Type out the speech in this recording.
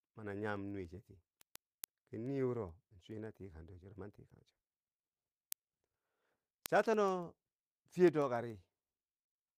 mani nyam nuwe cheti, ki nii wuro chwi natikang dor chero, mantikangcho. cha tano fiye dokari